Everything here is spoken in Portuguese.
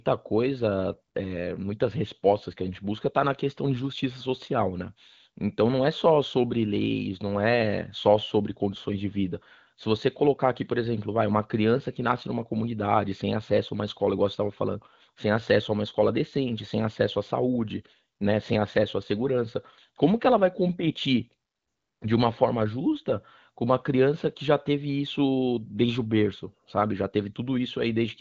coisa, é, muitas respostas que a gente busca tá na questão de justiça social, né? Então não é só sobre leis, não é só sobre condições de vida. Se você colocar aqui, por exemplo, vai, uma criança que nasce numa comunidade, sem acesso a uma escola, igual você estava falando, sem acesso a uma escola decente, sem acesso à saúde, né, sem acesso à segurança, como que ela vai competir? de uma forma justa com uma criança que já teve isso desde o berço, sabe? Já teve tudo isso aí desde que